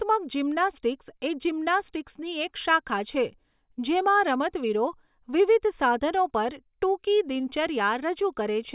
gymnastics એ જિમ્નાસ્ટિક્સની એક શાખા છે જેમાં રમતવીરો વિવિધ સાધનો પર ટૂંકી દિનચર્યા રજૂ કરે